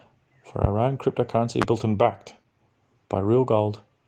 for our own cryptocurrency built and backed by real gold